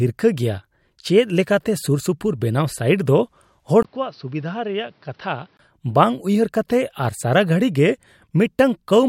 ᱦᱤᱨᱠᱟᱹ ᱜᱮᱭᱟ ᱪᱮᱫ ᱞᱮᱠᱟᱛᱮ ᱥᱩᱨᱥᱩᱯᱩᱨ ᱵᱮᱱᱟᱣ ᱥᱟᱭᱤᱴ ᱫᱚ ᱦᱚᱲ ᱠᱚᱣᱟᱜ ᱥᱩᱵᱤᱫᱷᱟ ᱨᱮᱭᱟᱜ ᱠᱟᱛᱷᱟ ᱵᱟᱝ ᱩᱭᱦᱟᱹᱨ ᱠᱟᱛᱮ ᱟᱨ ᱥᱟᱨᱟᱜᱷᱟᱹᱲᱤ ᱜᱮ ᱢᱤᱫᱴᱟᱝ